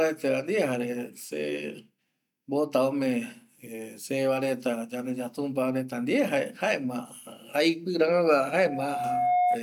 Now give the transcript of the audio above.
paraete ndie jare bota ome se ve yanderutumpareta ndie jaema aipi rangagua jaema